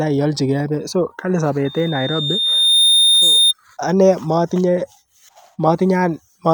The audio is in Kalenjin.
iochigee so kali sobet en Nairobi so anee